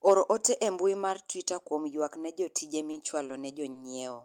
or ote e mbui mar twita kuom ywak ne tije michwalo ne jonyiewo